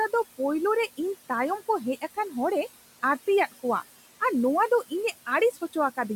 ᱫᱚ ᱯᱳᱭᱞᱳ ᱨᱮ ᱤᱧ ᱛᱟᱭᱚᱢ ᱠᱚ ᱦᱮᱡ ᱟᱠᱟᱱ ᱦᱚᱲᱮ ᱟᱹᱲᱛᱤᱭᱟᱜ ᱠᱚᱣᱟ ᱟᱨ ᱱᱚᱶᱟ ᱫᱚ ᱤᱧᱮ ᱟᱹᱲᱤᱥ ᱦᱚᱪᱚ ᱟᱠᱟᱫᱤᱧᱟᱹ